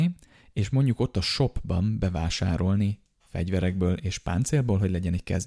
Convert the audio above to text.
és mondjuk ott a shopban bevásárolni fegyverekből és páncélból, hogy legyen egy